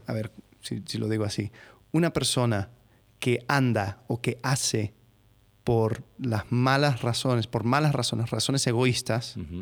a ver si, si lo digo así, una persona que anda o que hace por las malas razones, por malas razones, razones egoístas,